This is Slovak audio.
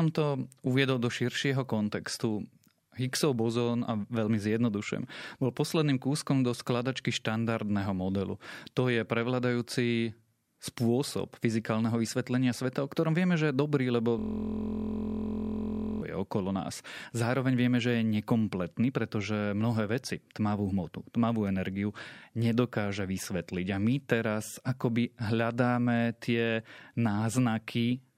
to uviedol do širšieho kontextu. Higgsov bozón a veľmi zjednodušujem, bol posledným kúskom do skladačky štandardného modelu. To je prevladajúci spôsob fyzikálneho vysvetlenia sveta, o ktorom vieme, že je dobrý, lebo okolo nás. Zároveň vieme, že je nekompletný, pretože mnohé veci, tmavú hmotu, tmavú energiu, nedokáže vysvetliť. A my teraz akoby hľadáme tie náznaky